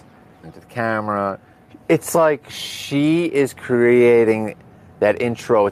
into the camera. It's like she is creating that intro. It's